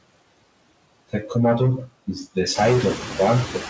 Teckomatorp is the site of one of